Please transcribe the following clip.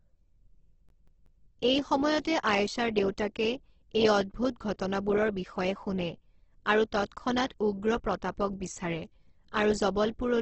এই সময়তে আয়েশাৰ দেউতাকে এই অদ্ভুত ঘটনাবোৰৰ বিষয়ে শুনে আৰু তৎক্ষনাৎ উগ্ৰ প্ৰতাপক বিচাৰে আৰু জবলপুৰলৈ